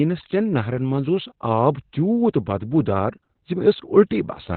Venice چیٚن نہرن منز اوس آب تیوٗت بدبو دار ز مےٚ ٲس الٹی باسان۔